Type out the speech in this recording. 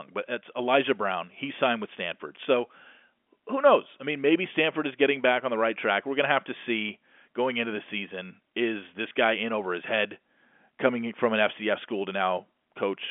but it's Elijah Brown. He signed with Stanford. So who knows? I mean, maybe Stanford is getting back on the right track. We're going to have to see going into the season is this guy in over his head coming from an FCF school to now coach